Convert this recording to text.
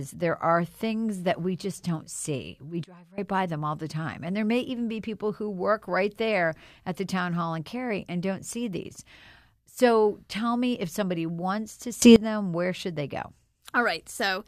there are things that we just don't see. We drive right by them all the time. And there may even be people who work right there at the town hall in Cary and don't see these. So tell me if somebody wants to see them, where should they go? All right, so